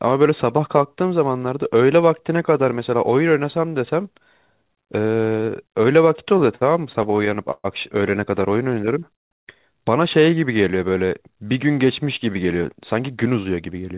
Ama böyle sabah kalktığım zamanlarda öğle vaktine kadar mesela oyun oynasam desem ee, öğle vakti oluyor tamam mı? Sabah uyanıp akş öğlene kadar oyun oynuyorum. Bana şey gibi geliyor böyle bir gün geçmiş gibi geliyor. Sanki gün uzuyor gibi geliyor.